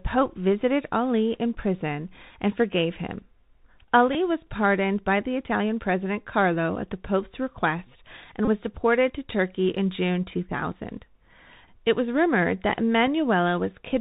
Pope visited Ali in prison and forgave him. Ali was pardoned by the Italian President Carlo at the Pope's request and was deported to Turkey in June 2000. It was rumored that Emanuela was